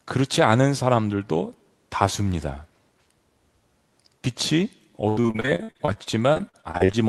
그렇지 않은 사람들도 다수입니다. 빛이 어둠에 왔지만 알지